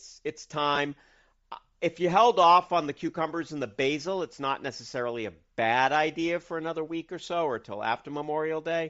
it's time. Uh, if you held off on the cucumbers and the basil, it's not necessarily a bad idea for another week or so or till after Memorial Day.